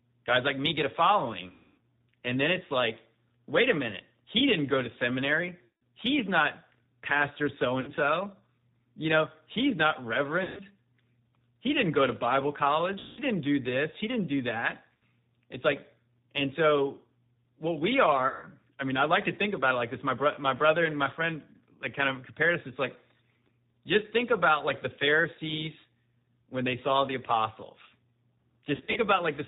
guys like me get a following and then it's like wait a minute he didn't go to seminary he's not pastor so and so you know he's not reverend he didn't go to Bible college. didn't do this. He didn't do that. It's like, and so what we are, I mean, I like to think about it like this. My, bro- my brother and my friend like kind of compared us. It's like, just think about like the Pharisees when they saw the apostles. Just think about like the